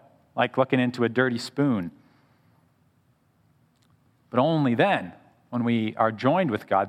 like looking into a dirty spoon. But only then, when we are joined with God,